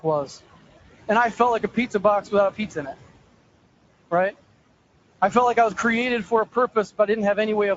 was. And I felt like a pizza box without a pizza in it, right? I felt like I was created for a purpose, but I didn't have any way of